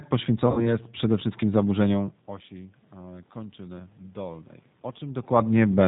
poświęcony jest przede wszystkim zaburzeniom osi e, kończyny dolnej. O czym dokładnie będę